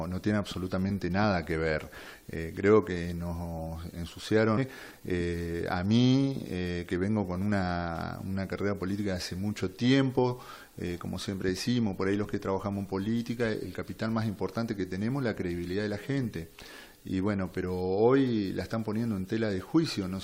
tienen absolutamente nada que ver. Eh, creo que nos ensuciaron Eh, a mí, que vengo con una, carrera política hace mucho tiempo, como siempre decimos, por ahí los que trabajamos en política, el capital más importante que tenemos es la credibilidad de la gente y bueno, pero hoy la están poniendo en tela de juicio, ¿no es